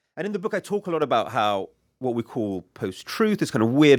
And in the book, I talk a lot about how what we call post truth, this kind of weird